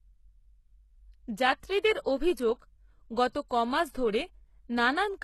যাত্রীদের অভিযোগ, গত কমাস, ধরে নানান